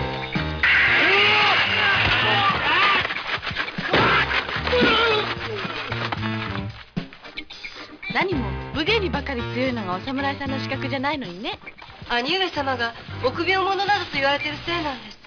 何も武芸にばかり強いのがお侍さんの資格じゃないのにね兄上様が臆病者などと言われてるせいなんです